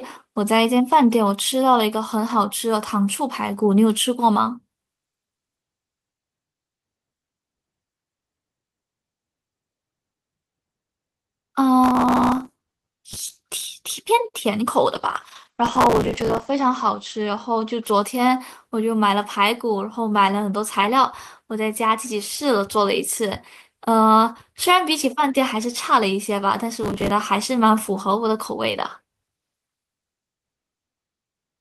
我在一间饭店，我吃到了一个很好吃的糖醋排骨，你有吃过吗？嗯，偏偏甜口的吧，然后我就觉得非常好吃，然后就昨天我就买了排骨，然后买了很多材料，我在家自己试了做了一次，呃，虽然比起饭店还是差了一些吧，但是我觉得还是蛮符合我的口味的。